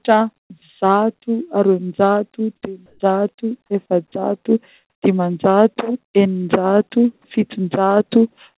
ôtra, zato, roanjato, telonjato, efajato, dimanjato, eninjato, fitonjato,